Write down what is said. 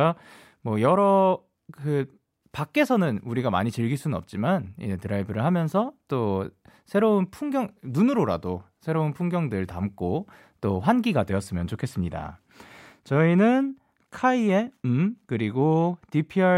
뭐 여러 그 밖에서는 우리가 많이 즐길 수는 없지만 이제 드라이브를 하면서 또 새로운 풍경 눈으로라도 새로운 풍경들 담고 또 환기가 되었으면 좋겠습니다. 저희는 카이의 음 그리고 DPR